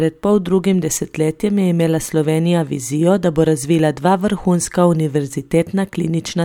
Pred poldrugim desetletjem je imela Slovenija vizijo, da bo razvila dva vrhunska univerzitetna klinična